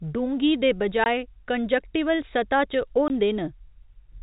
डूंह्गी दे बजाए कंजंक्टिवल सतह च होंदे न।